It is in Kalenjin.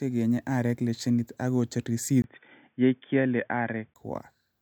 chegenye arek leshenit ak kocher risiit yekeal arekwak.